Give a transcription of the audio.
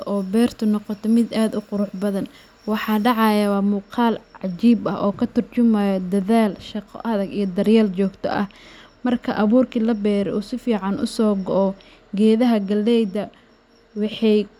oo beertu noqoto mid aad u qurux badan, waxa dhacaya waa muuqaal cajiib ah oo ka turjumaya dadaal, shaqo adag, iyo daryeel joogto ah. Marka abuurkii la beeray uu si fiican u soo go'o, geedaha galleyda waxay